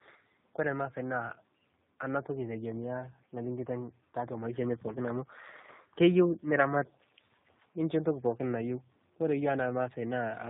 kore lmaasani naa ana toki etegemea naji nkiteg tatua maisha enye pooki amu keyeu naramat ninchoo ntoki pooki nayeu kore yuok ana lmaasae naa